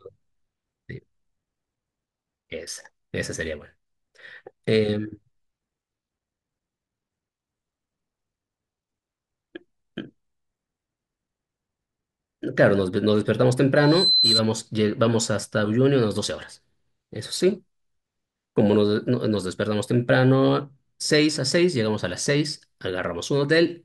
eh, esa, esa sería buena. Eh, claro, nos, nos despertamos temprano y vamos, lle- vamos hasta Uyuni unas 12 horas. Eso sí, como nos, no- nos despertamos temprano, 6 a 6 llegamos a las 6, agarramos un hotel